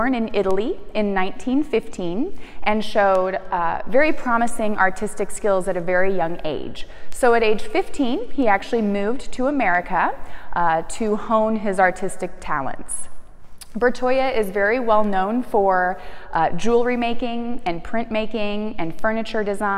in Italy in 1915 and showed uh, very promising artistic skills at a very young age. So at age 15, he actually moved to America uh, to hone his artistic talents. Bertoia is very well known for uh, jewelry making and printmaking and furniture design,